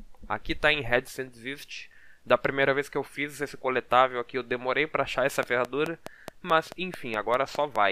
Aqui tá em Red existe. Da primeira vez que eu fiz esse coletável aqui, eu demorei para achar essa ferradura, mas enfim, agora só vai.